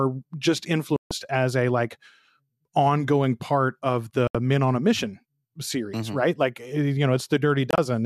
are just influenced as a like ongoing part of the men on a mission series, mm-hmm. right? Like eh, you know, it's the Dirty Dozen.